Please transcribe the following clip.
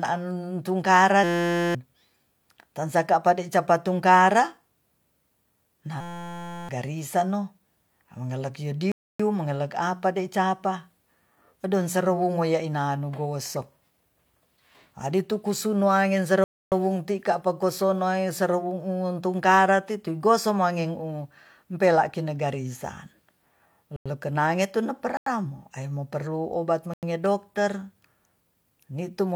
nanaan tungkara tansakadepasaka tungkara na kenegarisa no mengalakiadiu mengalakiadiu mengelek apade capa eden seruwung moia inanu gosok aditukusun noange serewung ti'pakapa kosonoe serwunggu tungkara ti tugosok mangengu empela kinegarisa lukenange tunaparamo aimo perlu ubat mange dokter ni'tu